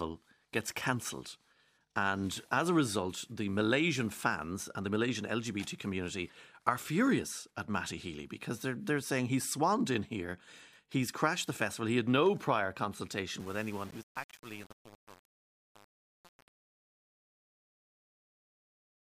gets cancelled and as a result, the Malaysian fans and the Malaysian LGBT community are furious at Matty Healy because they're, they're saying he's swanned in here. He's crashed the festival. He had no prior consultation with anyone who's actually in the forefront of proper activism in the country, not what they're calling and, and